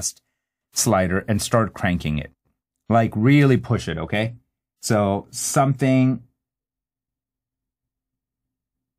slider and start cranking it. Like really push it, okay? So something